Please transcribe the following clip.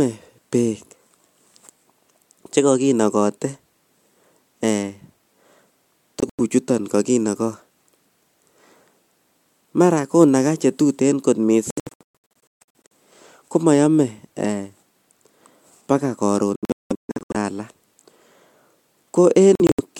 beek chekokinokote ee tuguchuton kokinoko makonakaa chetuten komoyome bakaa koron nyokinakaa alak koraa ko en yu